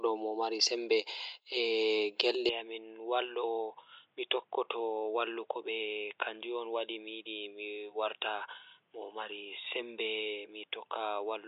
miɗo waawi heɓde toɓɓere ngoni ngam waɗude njam e ɓe goɗɗe, mi waɗataa jaɓde toɓɓere fowrude fiyaangu e yimɓe. Ko nde o waɗataa waɗi ngam miɗo njahata yamirde e ɗon o waɗa njiddaade. Miɗo waɗataa waɗude